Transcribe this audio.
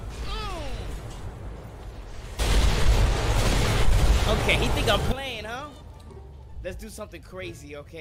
Mm. Okay, he think I'm playing, huh? Let's do something crazy, okay?